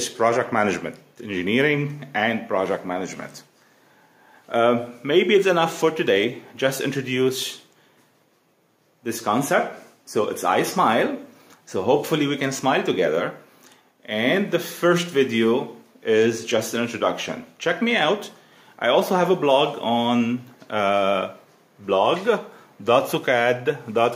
project management, engineering and project management. Uh, maybe it's enough for today. Just introduce this concept. So it's iSMILE. So hopefully we can smile together. And the first video is just an introduction. Check me out. I also have a blog on uh, blog.sukad.com.